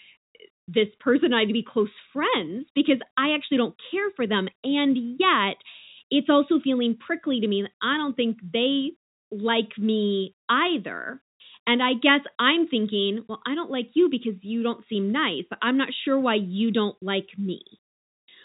this person and I to be close friends because I actually don't care for them. And yet, it's also feeling prickly to me. I don't think they like me either. And I guess I'm thinking, well, I don't like you because you don't seem nice, but I'm not sure why you don't like me.